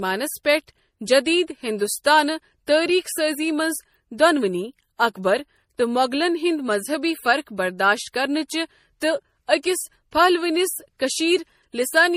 پیمانس پٮ۪ٹھ جٔدیٖد ہِنٛدستٲنۍ تٲریٖخ سٲزی منٛز دونونی اكبر تہٕ موغلن ہٕنٛد مزہبی فرخ برداشت كرنچہِ تہِ اكِس پھہلوٕنِس كشیر لِسٲنِیٲتی